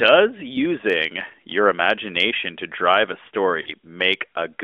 does using your imagination to drive a story make a